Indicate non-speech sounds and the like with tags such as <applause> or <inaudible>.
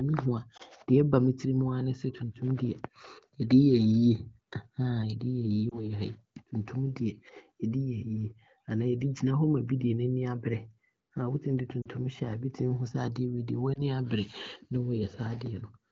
me hu a deɛ ɛba me tirim aa ne sɛ tuntum deɛ bɛde yɛ ayie <hesitation> bɛde yɛ ayie wɔ yɛ ha yi, tuntum deɛ yɛ de yɛ ayie anaa yɛde gyina hɔ ma bi deɛ N'ani aabere, <hesitation> wotumi de tuntum hyɛda bi tumi hu sɛ adeɛ wei deɛ waani aabere ne wooyɛ saa adeɛ no.